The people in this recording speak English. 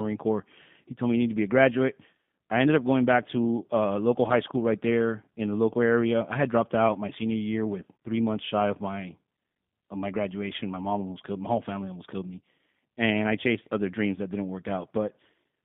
Marine Corps?" He told me you need to be a graduate. I ended up going back to a local high school right there in the local area. I had dropped out my senior year with three months shy of my of my graduation. My mom almost killed my whole family almost killed me, and I chased other dreams that didn't work out. But